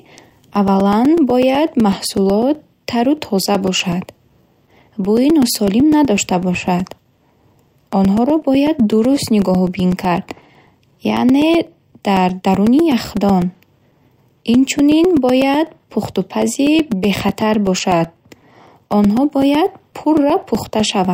аввалан бояд маҳсулот тару тоза бошад. Бӯйи носолим надоштабошад. Онҳоро бояд дуруст нигоҳубин кард, яъне дар даруни яхдон. Инчунин бояд пухтупази бехатар бошад. Онҳо бояд пурра пухта шаванд.